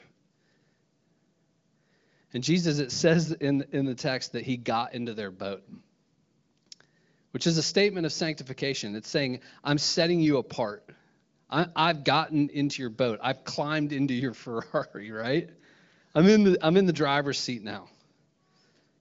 And Jesus, it says in, in the text that he got into their boat which is a statement of sanctification. It's saying, I'm setting you apart. I, have gotten into your boat. I've climbed into your Ferrari, right? I'm in, the, I'm in the driver's seat now.